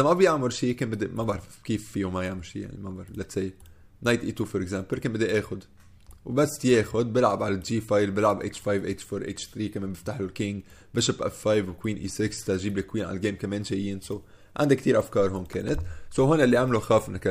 ما بيعمل شيء كان بدي ما بعرف كيف فيه ما يعمل شيء يعني ما بعرف ليتس سي نايت اي 2 فور اكزامبل كان بدي اخد وبس ياخد بلعب على الجي فايل بلعب اتش 5 اتش 4 اتش 3 كمان بفتح له الكينج بشب اف 5 وكوين اي 6 تجيب لي كوين على الجيم كمان جايين سو so عندي كثير افكار هون كانت سو so هون اللي عمله خاف